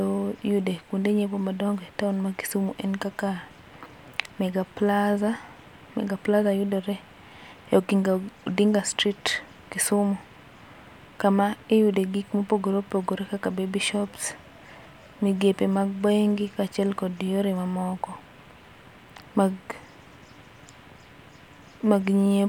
yode kwonde nyiepo madongo e taon ma Kisumu en kaka, Mega Plaza. Mega Plaza yudore e Oginga odinga street Kisumu. Kama iyude gik mopogore opogore kaka baby shops, migepe mag bengi kachiel kod yore mamoko mag mag nyiepo